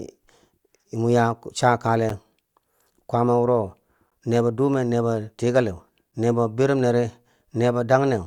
mo ya mo chakaleh, kwaama wuro ne bo dume nebo tikali, nebo birim nere ne bo danne, nebo birumnere, nebo